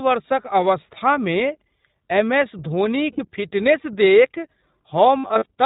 वर्षक अवस्थामे एमएस धोनीक फिटनेस देखि हम